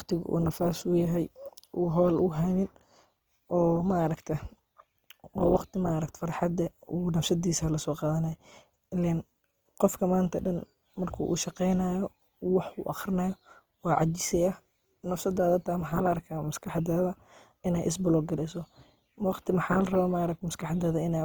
waqtiga u nafas yahay, u hol u haynin, oo ma aragta oo nafsadisaa waqti u laso qadhanay, ee qof manta dan marku shaqeynayo oo u wax aqrinaya, wuu cajisayaa, nafsadaada hata maxaa laga yawa maskaxdadha in ee is block gareysa, waqti maxaa la rawa maskaxdadha inaad